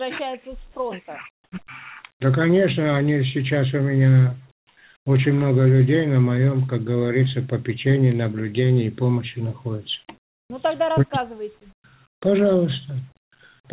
возвращается с фронта. Да, конечно, они сейчас у меня очень много людей на моем, как говорится, попечении, наблюдении и помощи находятся. Ну тогда рассказывайте. Пожалуйста,